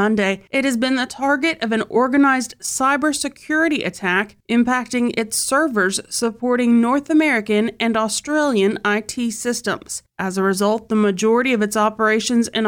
Monday it has been the target of an organized cybersecurity attack impacting its servers supporting North American and Australian IT systems. As a result, the majority of its operations in